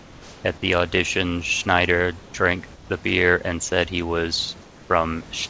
At the audition, Schneider drank the beer and said he was from